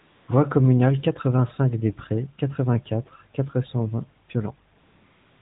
Voie Communale quatre-vingt-cinq des Prés, quatre-vingt-quatre, quatre cent vingt Piolenc